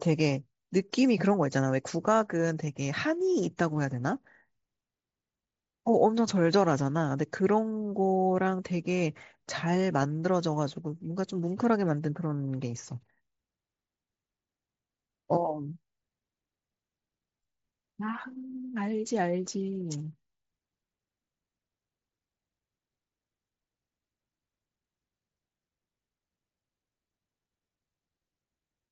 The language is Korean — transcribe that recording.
되게, 느낌이 그런 거 있잖아. 왜 국악은 되게 한이 있다고 해야 되나? 어, 엄청 절절하잖아. 근데 그런 거랑 되게 잘 만들어져가지고, 뭔가 좀 뭉클하게 만든 그런 게 있어. 어, 아, 알지, 알지.